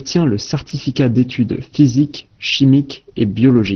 obtient le Certificat d'études physiques, chimiques et biologiques.